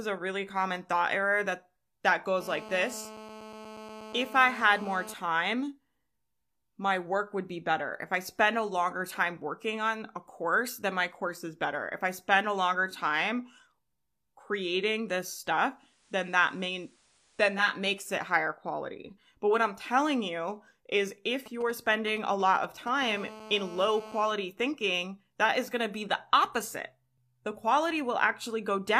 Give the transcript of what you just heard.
is a really common thought error that that goes like this. If I had more time, my work would be better. If I spend a longer time working on a course, then my course is better. If I spend a longer time creating this stuff, then that main then that makes it higher quality. But what I'm telling you is if you're spending a lot of time in low quality thinking, that is going to be the opposite. The quality will actually go